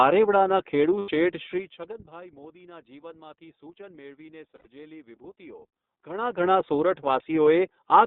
પારેવડાના ખેડુ શેઠશ્રી છગનભાઈ મોદીના જીવનમાંથી સૂચન મેળવીને સરજેલી વિભૂતિઓ ઘણા ઘણા સોરઠવાસીઓએ આ